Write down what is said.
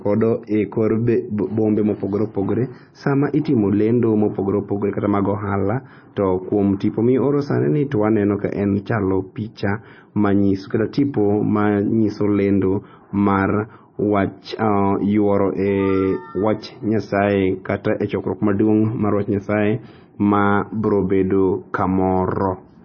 kodo e kor bombe mopogore opogore. Sama itimo lendo mopogore opogore kata mag ohala to kuom tipo mioro sanini to waneno ka en ochalo picha manyiso kata tipo manyiso lendo mar yuoro e wach Nyasaye kata e chokruok maduong' mar wach Nyasaye ma brobedo kamoro.